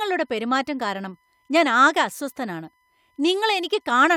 നിങ്ങളുടെ പെരുമാറ്റം കാരണം ഞാൻ ആകെ അസ്വസ്ഥനാണ്, നിങ്ങളെ എനിക്കു കാണണ്ട.